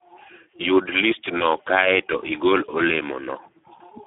Yud listno kae to igol olemono